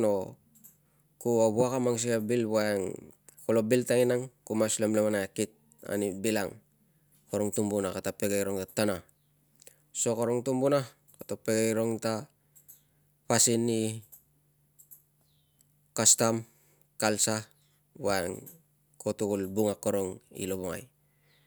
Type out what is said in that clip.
on ku vak a mang salna bil voiang kolo biltanginang ku mas lomlomon akit ani bilang karung tumbuna kata pekeirung tatana. So karung tumbana ko to pege irang ta pasin i culture, custom voi ang ko tukul bung i lovongai